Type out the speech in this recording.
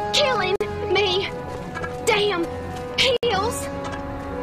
killing me. Damn heels.